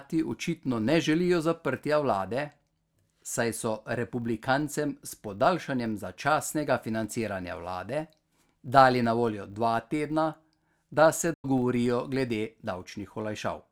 očitno ne želijo zaprtja vlade, saj so republikancem s podaljšanjem začasnega financiranja vlade dali na voljo dva tedna, da se dogovorijo glede davčnih olajšav.